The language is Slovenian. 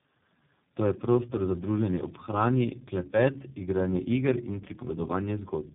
To je prostor za druženje ob hrani, klepet, igranje iger in pripovedovanje zgodb.